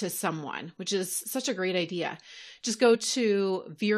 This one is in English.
someone, which is such a great idea. Just go to